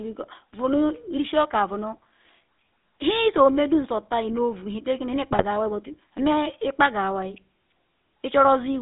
venu risi-oka venu ihe isome elum satayi nu-ovu hen-ikpaqu awai ichoru ozo